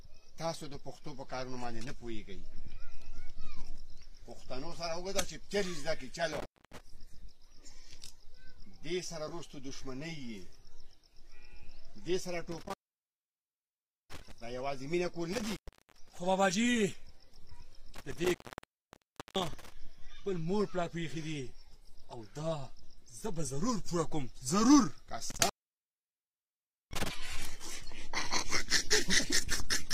تاسو د پښتو په کارونو باندې نه پوهېږئ پښتنو سره وګوره چې پچر زده کړي چلو دې سره وروسته دښمنۍ یې دې سره دا یوازې مینه کول خو باباجي خپل مور پلار پرېښي دي او دا زه به ضرور پوره کوم ضرور قسم